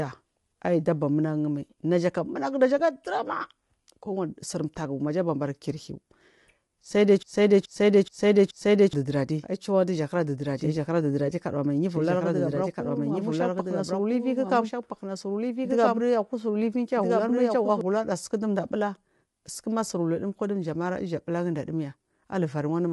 aiy dabbamun agumai najakam munagu najaga dunama kuwani sir tagu majabar kirhiw saidai didir adi jan dijakira didir adi kadawamai yi bur hir adi musha fahina sir huvi bikam digabur akur sir huli ke gur hur mai wahur hirda siku dija ɓula kuma surludu kudu jamaira injabulaginda dumya aluvan wadumur